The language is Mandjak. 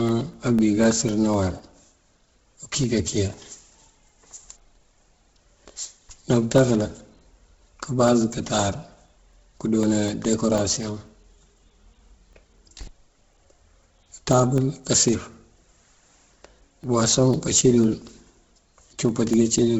abu iyí garësir ţí uwar okëy kankëya. Ná bëtakala kabas katar kundoola dekorasiyoŋ. Untabël kasif, buwasoŋ kancí dël, copati kancí dël,